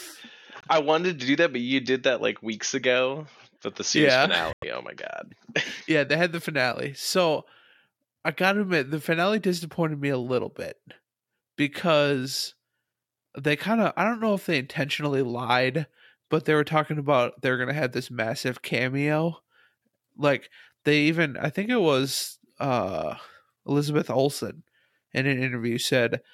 I wanted to do that, but you did that like weeks ago. But the series yeah. finale, oh my god. yeah, they had the finale. So I gotta admit, the finale disappointed me a little bit because they kind of I don't know if they intentionally lied, but they were talking about they're gonna have this massive cameo. Like they even I think it was uh Elizabeth Olsen in an interview said